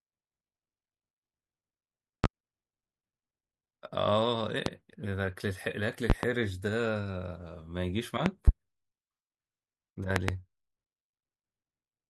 آه، إيه ده الاكل الح... الاكل الحرج ده ما يجيش معاك ده ليه